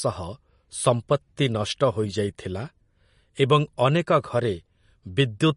ସହ ସମ୍ପତ୍ତି ନଷ୍ଟ ହୋଇଯାଇଥିଲା, ଏବଂ ଅନେକ ଘରେ ବିଦ୍ୟୁତ୍